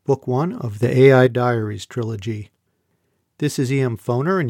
Book 1 of the AI Diaries trilogy. This is E.M. Foner, and